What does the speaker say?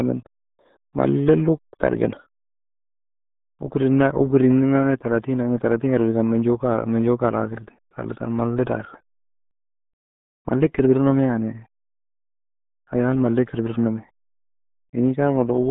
genamien. Mamly log ter gena, ugor enan ugorin nannae ugorin nane talatina talatinga dowikan menjokan mejokan khalaseli khalesa malay dari, maleka erbair namie yani hayal maleka erbir nami, enin karmido ugor